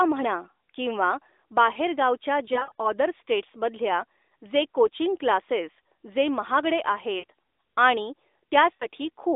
म्हणा किंवा बाहेरगावच्या ज्या ऑदर स्टेटसमधल्या जे कोचिंग क्लासेस जे महागडे आहेत आणि त्यासाठी खूप